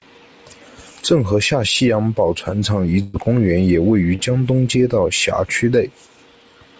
郑和下西洋宝船厂遗址公园也位于江东街道辖区内。